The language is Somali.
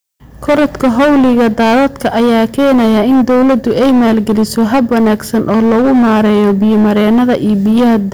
Korodhka xawliga daadadka ayaa keenaya in dawladdu ay maalgeliso hab wanaagsan oo lagu maareeyo biyo-mareennada iyo biyaha